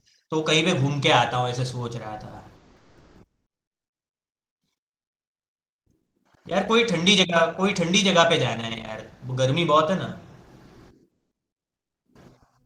तो कहीं पे घूम के आता हूँ ऐसे सोच रहा था यार कोई ठंडी जगह कोई ठंडी जगह पे जाना है यार गर्मी बहुत है ना